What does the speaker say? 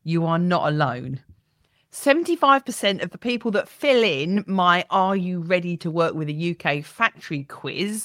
you are not alone. 75% of the people that fill in my Are You Ready to Work with a UK Factory quiz,